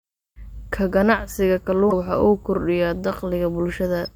Ka ganacsiga kalluunka waxa uu kordhiyaa dakhliga bulshada.